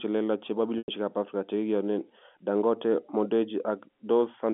che lelach chebo bilioneaishekab Africa chekigiyonien Dangote, Mo Dewji ak Isabel dos